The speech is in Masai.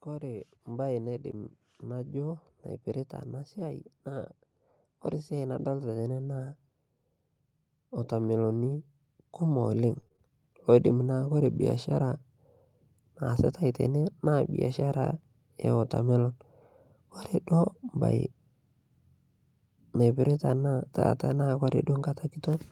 Kore embae naadim naijoo naipirita ana siai naa kore siai nadolita tenee naa watermelonii kumook oleng. Odiim naa kore biashara naasitai tene naa biashara ya watermelon.. Kore doo bayi naipirita ana taa kore doo nkaata kitook